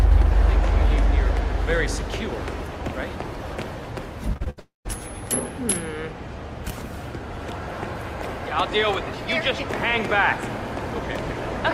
Very secure, right? Hmm. Yeah, I'll deal with this. You just hang back. Okay.